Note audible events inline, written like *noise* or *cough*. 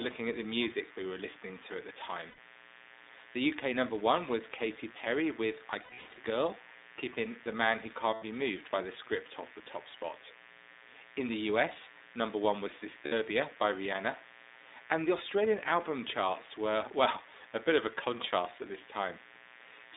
looking at the music we were listening to at the time. The UK number one was Katy Perry with I Kissed a Girl, keeping The Man Who Can't Be Moved by the script off the top spot. In the US, number one was Disturbia by Rihanna. And the Australian album charts were, well, *laughs* a bit of a contrast at this time.